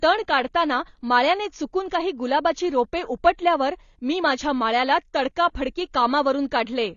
तण काढताना माळ्याने चुकून काही गुलाबाची रोपे उपटल्यावर मी माझ्या माळ्याला तडकाफडकी कामावरून काढले.